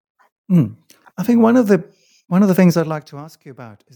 Mm. I think one of the one of the things I'd like to ask you about is